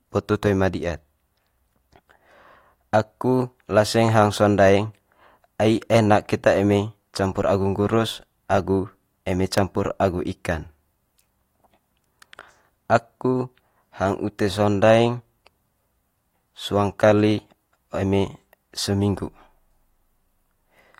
boto toe ma di'ad. aku laseng hang saung ndaeng ai enak keta campur agu nggurus agu eme campur agu ikan. Aku hang ute saung ndaeng sua ngkali eme se minggu.